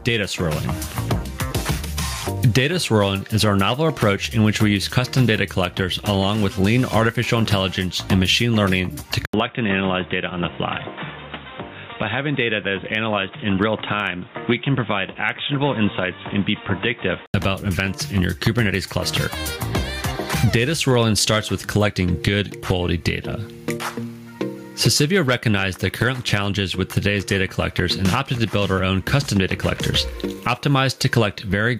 data swirling. Data swirling is our novel approach in which we use custom data collectors along with lean artificial intelligence and machine learning to collect and analyze data on the fly. By having data that is analyzed in real time, we can provide actionable insights and be predictive about events in your Kubernetes cluster. Data swirling starts with collecting good quality data. Sosivio recognized the current challenges with today's data collectors and opted to build our own custom data collectors, optimized to collect very